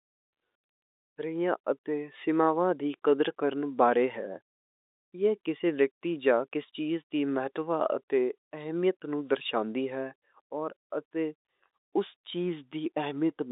سہمتی اتے حدّاں دی قدر کرنے بارے ہن۔ ایہ کسے سلیکٹ یا کیس ڈیسژن دی مہتو تے اہمیت نوں سمجھݨ دی گل ہے۔ تے اُس دی اہمیت